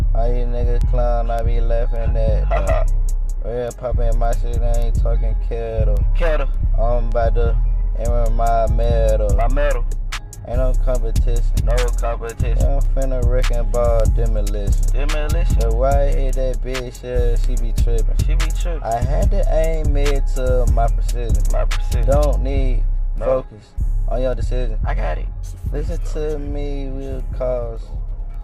been popping my shit, ain't talking kettle. Kettle. I'm about to aim my metal. My metal. Ain't no competition. No competition. I'm finna wreck ball demolition. Demolition. why is that bitch? she be tripping. She be tripping. I had to aim it to my precision. My precision. Don't need no. focus on your decision. I got it. Listen to me, we'll cause.